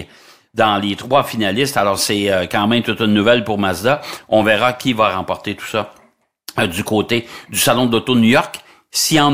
dans les trois finalistes. Alors, c'est euh, quand même toute une nouvelle pour Mazda. On verra qui va remporter tout ça euh, du côté du Salon d'auto de New York. S'il y en